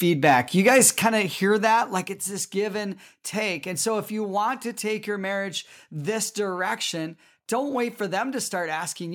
feedback. You guys kind of hear that like it's this give and take. And so if you want to take your marriage this direction, don't wait for them to start asking